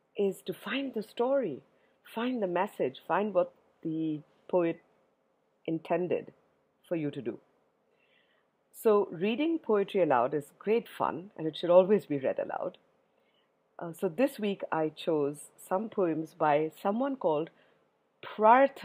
is to find the story, find the message, find what the poet intended for you to do. So reading poetry aloud is great fun and it should always be read aloud. Uh, so this week I chose some poems by someone called Prarthana